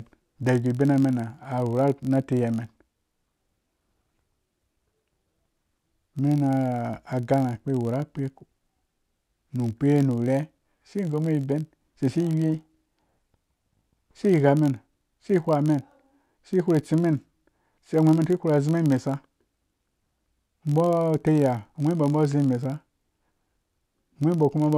dai gũiben mena a wura ataiyamen men agãrhã akpe wura akpe nu kpee nu rhe si gumen ben sei ni wheeyi si ghama si ngwamen si kpo tsimmen agwee men asi fura azibo imesa umbo zaiya agweembo bo zi mesa agweembo kai ba